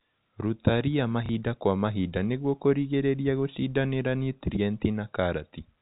Rũta ria mahinda kwa mahinda nĩguo kũrigĩrĩria gũcindanĩra nũtrienti na karati.